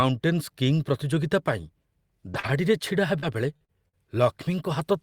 mountain skiing ପ୍ରତିଯୋଗିତା ପାଇଁ ଧାଡ଼ିରେ ଛିଡ଼ାହେବା ବେଳେ ଲକ୍ଷ୍ମୀଙ୍କ ହାତ